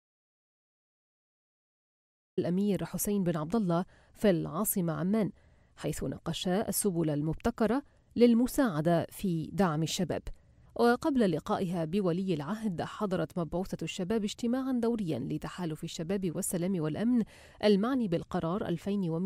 الأمير حسين بن عبد الله في العاصمة عمان حيث ناقشا السبل المبتكرة للمساعدة في دعم الشباب وقبل لقائها بولي العهد حضرت مبعوثة الشباب اجتماعا دوريا لتحالف الشباب والسلام والأمن المعني بالقرار